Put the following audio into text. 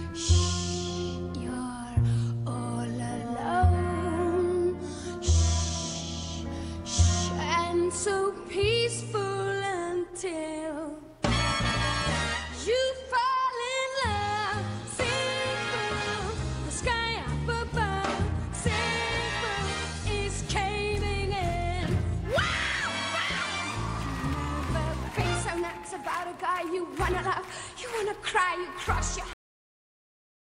so peaceful until you fall in love. Sing from the sky up above. Sing from is caving in. Wow! wow! Face so nuts about a guy you wanna love, you wanna cry, you crush your heart